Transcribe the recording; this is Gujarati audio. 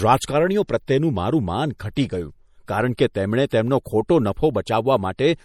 રાજકારણીઓ પ્રત્યેનું મારું માન ઘટી ગયું કારણ કે તેમણે તેમનો ખોટો નફો બચાવવા માટે